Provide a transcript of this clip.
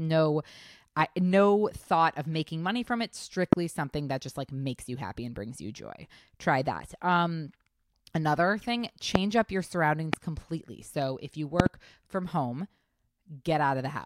no I no thought of making money from it, strictly something that just like makes you happy and brings you joy. Try that. Um another thing, change up your surroundings completely. So if you work from home, get out of the house.